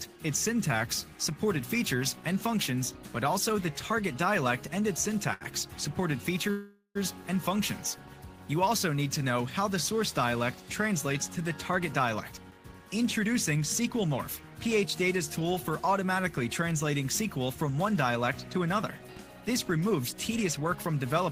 its syntax, supported features, and functions, but also the target dialect and its syntax, supported features, and functions. You also need to know how the source dialect translates to the target dialect. Introducing SQLmorph, phData's tool for automatically translating SQL from one dialect to another. This removes tedious work from developers,